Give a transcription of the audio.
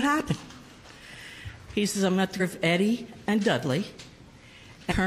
happened? He says, I'm at the of Eddy and Dudley, turned